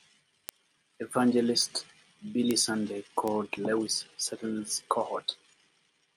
Evangelist Billy Sunday called Lewis "Satan's cohort".